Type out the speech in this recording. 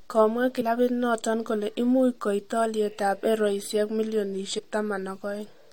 Komwa kilabit noton kole imuch koit oliyet ab Eroisiek milionisiek taman ak ooeng'.